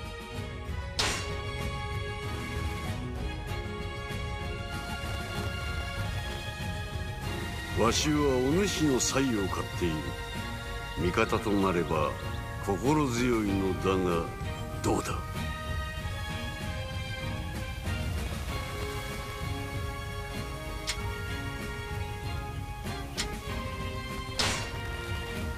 わしはお主の才を買っている味方となれば心強いのだがどうだ